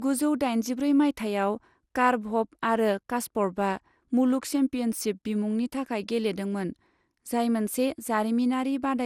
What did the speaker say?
जिगुजौ दाइनजिब्रै माइथायाव, कारपभ आरो कास्परभआ मुलुग चेम्पियनशिप बिमुंनि थाखाय गेलेदोंमोन, जाय मोनसे जारिमिनारि